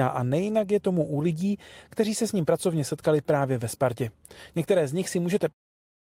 a nejinak je tomu u lidí, kteří se s ním pracovně setkali právě ve Spartě. Některé z nich si můžete poslechnout v